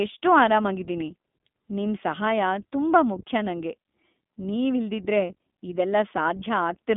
ಎಷ್ಟೋ ಆರಾಮಾಗಿದೀನಿ. ನಿಮ್ ಸಹಾಯ ತುಂಬಾ ಮುಖ್ಯ ನಂಗೆ. ನೀವಿಲ್ದಿದ್ರೆ ಇದೆಲ್ಲ ಸಾಧ್ಯ ಆಗ್ತಿರ್ಲಿಲ್ಲ.